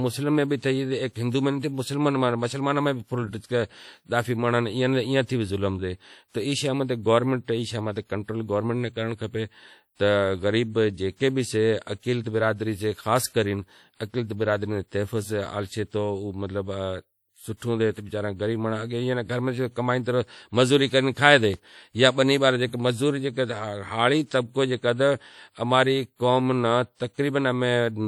بھی سیں، کافی مسلمان ماتھے بھی ظلم سے پر گورمینٹ نو فرض سے کی خاش کرے اقلیت برادی ناں تحفظ آلنڑ کھپے مطلب وسارا غریب مانڑاں مزوری کرے کھائیں مطلب ہاڑی طبقو جیکڈینہں اماری قوم ناں تقریبن امیں